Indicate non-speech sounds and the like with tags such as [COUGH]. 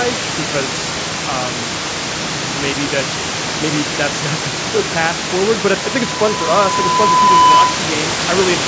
because um, maybe that maybe that's not [LAUGHS] the, the path forward. But I, I, think it's fun for us. Like it's fun for people who watch the games. I really